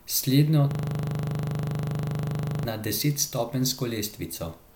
Slednjo na desetstopenjsko lestvico.